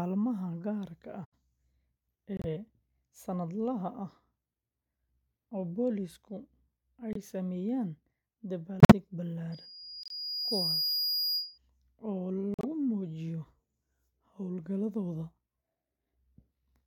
maalmaha gaarka ee sannadlaha ah oo booliisku ay sameeyaan dabaaldeg ballaaran, kuwaasoo lagu muujiyo hawlgaladooda,